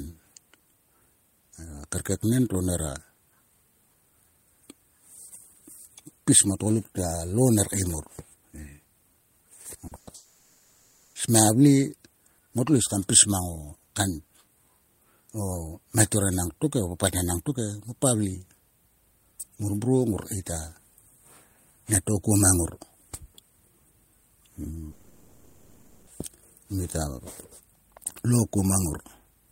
A ker keknen to nera pis mo tgoluk te a lo ner keim mor ei. Ngruaka smia vle ngotlo is kam pis mo kain mhetor enang tok e o papat enang tok e. Ngopa vle. mor mru ngor keit a nieto kua mang ngor. kmit a lo kuo mang ngor.